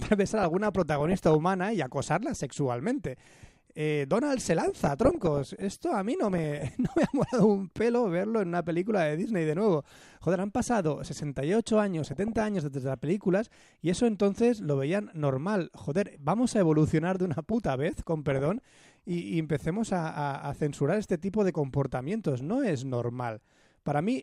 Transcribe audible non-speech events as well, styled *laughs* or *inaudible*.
besar a alguna protagonista humana y acosarla sexualmente. Eh, Donald se lanza, troncos. Esto a mí no me, *laughs* me ha molado un pelo verlo en una película de Disney de nuevo. Joder, han pasado 68 años, 70 años desde las películas y eso entonces lo veían normal. Joder, vamos a evolucionar de una puta vez, con perdón, y, empecemos a censurar este tipo de comportamientos. No es normal. Para mí